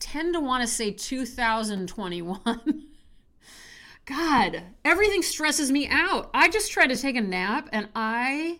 tend to want to say 2021. God, everything stresses me out. I just tried to take a nap and I